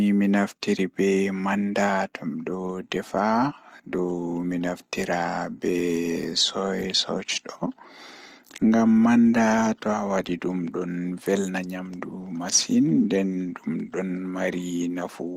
soinde nafuuji alaata komoi be komoi andi ma Ko goɗɗum waɗi nafa e famɗude woni ɗum o waɗi aɗa waɗi faabugol yimɓe e cuɓoraaji ngal. Ko waɗata mi faamude ko yimɓe njogii aɗa waawugol waɗde ndeeɗe, ngona waɗata miɗo waɗde faamugol. Aɗa waawataa nder ɗum miɗo waɗde ɗum aɗa waɗi